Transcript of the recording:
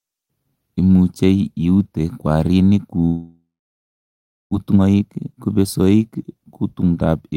imuchei iute kwarinikguk, kutungoik, kubesoik, kutundap